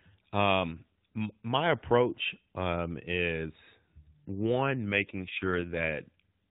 Um, m- my approach um, is one, making sure that